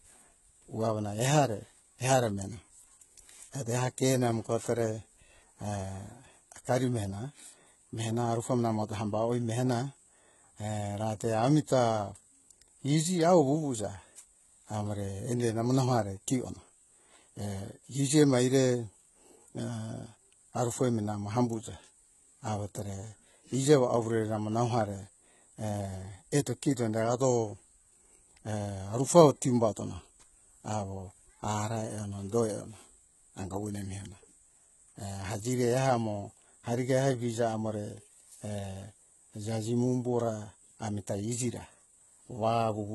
hu avana e ehare ehare mena ete a ke namo kotore tari mehena mehena arufo namota hambau o mehena rate amita izi a wuwuza awore ene namona hare kiona izi maire arufo eme namo hambuza awotore izi ewo awore e amo nau hare eto kito darango arufo timba atona awo ara eona do eona anga uwe mehona e hajire eamo arige aivija amore jajimumbora amita ijida wa